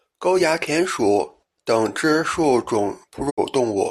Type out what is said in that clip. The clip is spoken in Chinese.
沟牙田鼠属等之数种哺乳动物